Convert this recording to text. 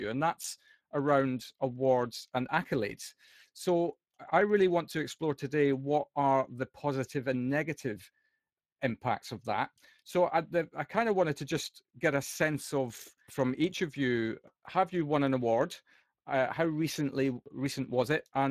you, and that's around awards and accolades. So, I really want to explore today what are the positive and negative impacts of that. So I, I kind of wanted to just get a sense of from each of you: have you won an award? Uh, how recently recent was it, and